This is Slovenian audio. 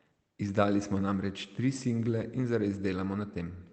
Izdali smo namreč tri single in zares delamo na tem.